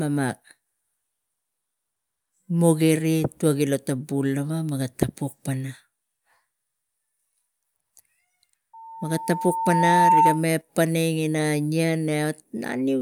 mema mugi ri lo tang bul mega tapuk pana. Mega tapuk pana riga me panai iri tang ina ien e ot. Naniu